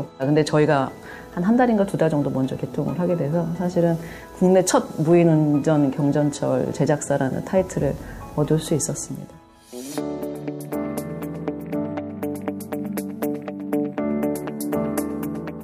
아, 근데 저희가 한 한 달인가 두 달 정도 먼저 개통을 하게 돼서 사실은 국내 첫 무인운전 경전철 제작사라는 타이틀을 얻을 수 있었습니다.